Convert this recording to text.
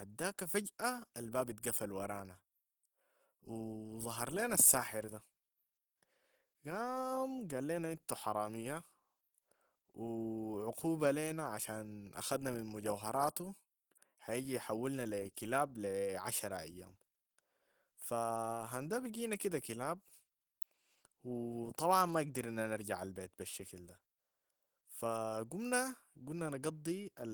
فيها حرائق